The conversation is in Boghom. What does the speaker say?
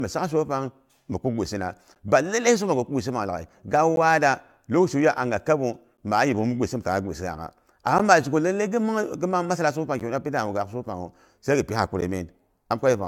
mi sak soi pang mikuku gwisina. Ballale so ni soipang ni ga kuk gwisi laghai. Ga wada wuk shiri'a ngha kabu ma wadanga a yina mi tak'gha gwisi gaak'ga-. Ama ma zhiku lale ghin mang masalawu sukpang kiguna pi damu gaak shkpanghu pi hakuri min am kwa